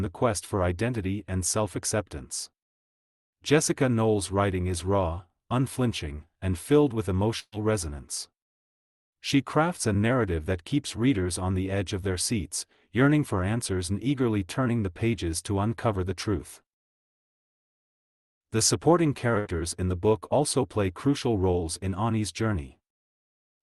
the quest for identity and self-acceptance. Jessica Knoll's writing is raw, unflinching, and filled with emotional resonance. She crafts a narrative that keeps readers on the edge of their seats, yearning for answers and eagerly turning the pages to uncover the truth. The supporting characters in the book also play crucial roles in Ani's journey.